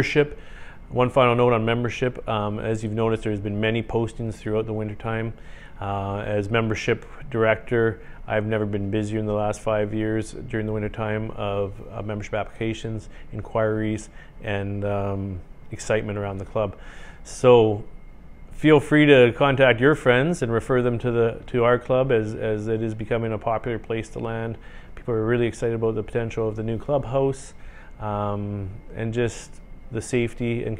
one final note on membership. Um, as you've noticed, there's been many postings throughout the wintertime. Uh, as membership director, I've never been busier in the last five years during the wintertime of uh, membership applications, inquiries, and um, excitement around the club. So feel free to contact your friends and refer them to the to our club as, as it is becoming a popular place to land. People are really excited about the potential of the new clubhouse um, and just the safety and